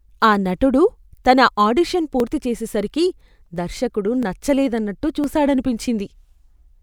ఆ నటుడు తన ఆడిషన్ పూర్తి చేసేసరికి దర్శకుడు నచ్చలేదన్నట్టు చూసాడనిపించింది.